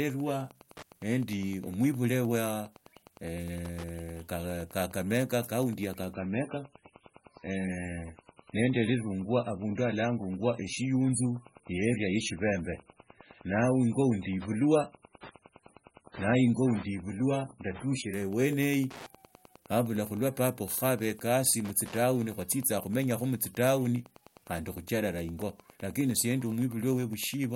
ndarelwa nendi mwibule wa kakamega ecounty ya kakamega nenderi lungwe abundu olangungwa eshrunzu eeria ye shibembe naundi ingo wa ndiibulwa ndatushira ebwene hii khabula khulwo papa okhukhola ekasi nootsitowni khwatsitsaa khumenyakho mutsitawani khandi khucherera ingo lakini sie ndi mwibulu we shisiba